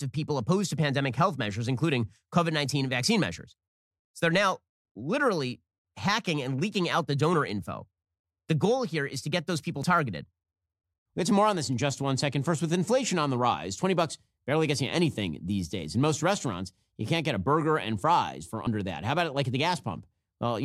of people opposed to pandemic health measures, including COVID 19 vaccine measures. So they're now literally hacking and leaking out the donor info. The goal here is to get those people targeted. We'll get to more on this in just one second. First, with inflation on the rise, 20 bucks barely gets you anything these days. In most restaurants, you can't get a burger and fries for under that. How about it like at the gas pump? Well, you